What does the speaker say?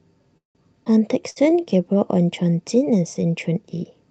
Tan Teck Soon Gabriel Oon Chong Jin and Sng Choon Yee